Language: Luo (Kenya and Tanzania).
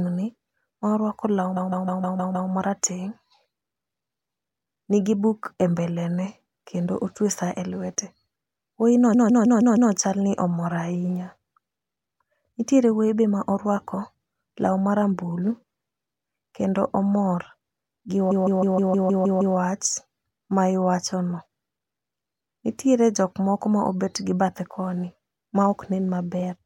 tung'ni ma orwako lau marateng' nigi buk e mbele ne kendo otue saa e luete. Wuoino chalni omor ainya. Nitiere wuoi be maorwako lau marambulu kendo omor gi wach ma iwachono. Nitiere jok moko ma obetgi bathe koni ma oknen maber